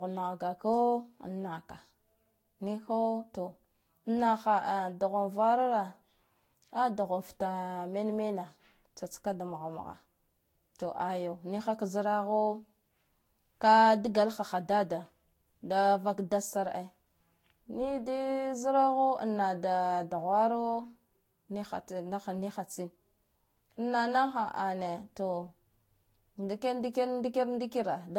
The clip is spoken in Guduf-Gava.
nah ga ko an naka niho to an naha a dahaw varawa a duhwa fta men mena, tsatska da mahmaha to ayo niha ka zraho ka ɗgalahaha ɗado da vak dadsar ai, nide zraho an nada duhwaro niha tsa naha niha tsin an nahha ane to ndiken ndiken nideken nɗikira da